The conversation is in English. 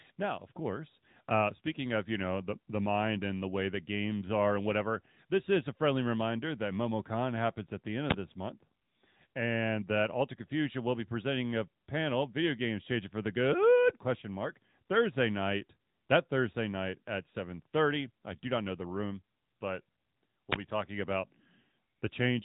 Now, of course, uh, speaking of you know the the mind and the way that games are and whatever, this is a friendly reminder that MomoCon happens at the end of this month, and that Altered Confusion will be presenting a panel, video games changing for the good? Question mark Thursday night. That Thursday night at 7:30. I do not know the room, but we'll be talking about the changes